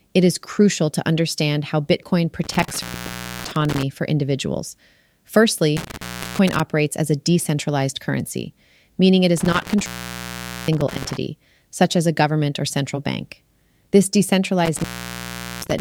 it is crucial to understand how Bitcoin for individuals. Firstly, operates as a decentralized currency meaning it is entity, such as a government or central bank. This decentralized